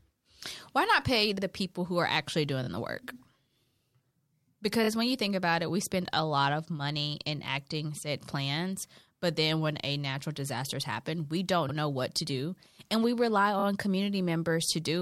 Why not pay the people who are actually doing the work? Because when you think about it, we spend a lot of money enacting said plans, but then when a natural disasters happen, we don't know what to do. And we rely on community members to do